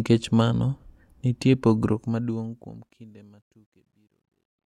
Nikech mano, nitie pogruok maduong ' kuom kinde ma tuke biro betie.